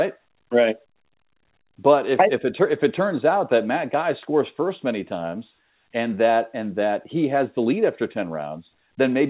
Right. But if, I, if it if it turns out that Matt Guy scores first many times and that and that he has the lead after 10 rounds, then maybe